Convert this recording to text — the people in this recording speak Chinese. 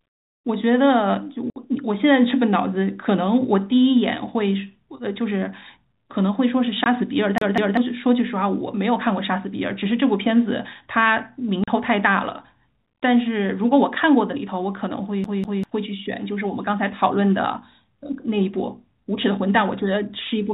我觉得就我我现在这个脑子，可能我第一眼会是呃，就是可能会说是《杀死比尔》，但说句说句实话，我没有看过《杀死比尔》，只是这部片子它名头太大了。但是如果我看过的里头，我可能会会去选，就是我们刚才讨论的呃那一部《无耻的混蛋》，我觉得是一部